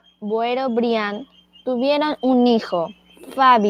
Boero Brian, tuvieron un hijo, Fabio.